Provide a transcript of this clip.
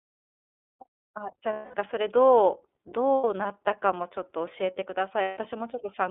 じゃあかそれどう、どうなったかもちょっと教えてくださ私もちょっと参